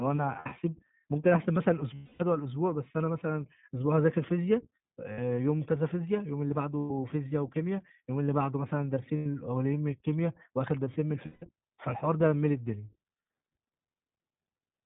هو انا احسب ممكن احسب مثلا اسبوع جدول اسبوع بس انا مثلا اسبوع هذاكر فيزياء آه، يوم كذا فيزياء يوم اللي بعده فيزياء وكيمياء يوم اللي بعده مثلا درسين الاولين من الكيمياء واخر درسين من الفيزياء فالحوار ده لملي الدنيا